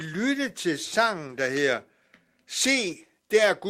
lytte til sangen, der her Se, der er